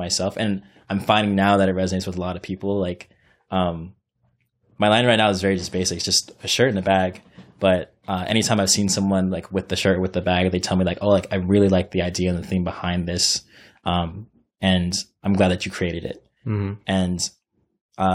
myself, and I'm finding now that it resonates with a lot of people. Like, um, my line right now is very just basic, it's just a shirt and a bag. But uh, anytime I've seen someone like with the shirt with the bag, they tell me like, "Oh, like I really like the idea and the theme behind this, um, and I'm glad that you created it." Mm-hmm. And uh,